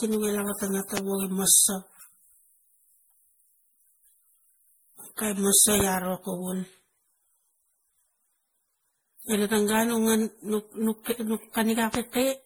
gi lakato ngata ga wo gimas sak kai ma soka ro ita tang gun no ngan nuk kani gatke